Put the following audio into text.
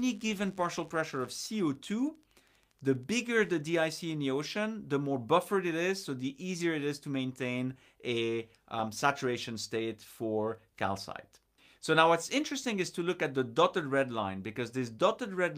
given partial pressure of CO2, the bigger the DIC in the ocean, the more buffered it is, so the easier it is to maintain a um, saturation state for calcite. So now what's interesting is to look at the dotted red line because this dotted red